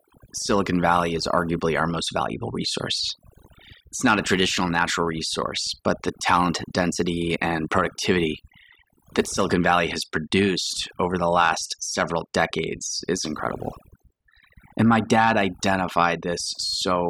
Silicon Valley is arguably our most valuable resource. It's not a traditional natural resource, but the talent density and productivity that Silicon Valley has produced over the last several decades is incredible. And my dad identified this so